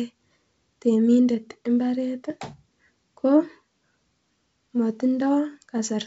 temindet imbaret iih ko motindoo kasarta